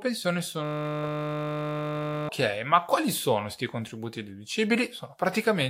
pensione sono Ok, ma quali sono questi contributi deducibili? Sono praticamente